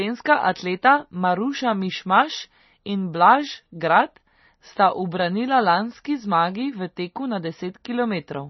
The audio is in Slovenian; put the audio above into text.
Slovenska atleta Maruša Mišmaš in Blaž Grad sta ubranila lanski zmagi v teku na deset kilometrov.